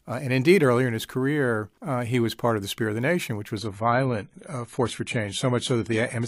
Uh, and indeed, earlier in his career, uh, he was part of the Spear of the Nation, which was a violent uh, force for change, so much so that the Amnesty